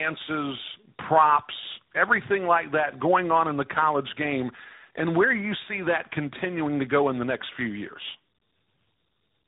dances, props, everything like that going on in the college game, and where you see that continuing to go in the next few years?